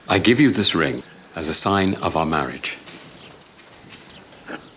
I give you this ring as a sign of our marriage.